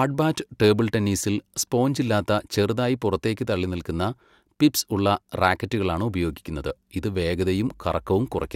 Hardbat table ടെന്നീസിൽ sponge ഇല്ലാത്ത ചെറുതായി പുറത്തേക്ക് തള്ളിനിൽക്കുന്ന പിപ്സ് ഉള്ള റാക്കറ്റുകളാണ് ഉപയോഗിക്കുന്നത്, ഇത് വേഗതയും കറക്കവും കുറയ്ക്കുന്നു.